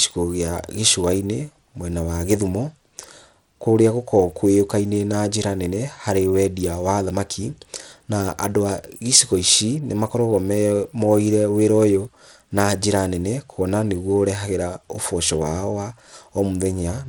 gĩcigo gĩa gĩcũa-inĩ mwena wa Gĩthumo, kũrĩa gũkoragwo kũĩkaine na njĩra nene harĩ wendia wa thamaki. Na andũ a icigo ici nĩmakoragwo me moeire wĩra ũyũ na njĩra nene, kuona nĩguo ũrehagĩra ũboco wao wa o mũthenya